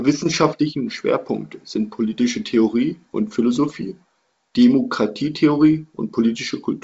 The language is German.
wissenschaftlichen Schwerpunkte sind politische Theorie und Philosophie, Demokratietheorie und Politische Kultur.